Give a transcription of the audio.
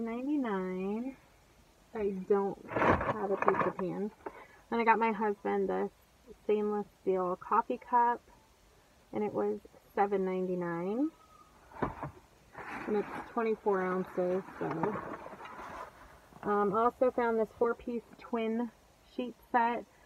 $5.99. I don't have a piece of pan. And I got my husband this stainless steel coffee cup and it was $7.99 and it's 24 ounces so um, also found this four-piece twin sheet set